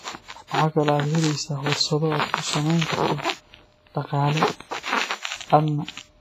waxa kale oo aad helaysaa fursado aad ku samayn karto kayd dhaqaale, aadna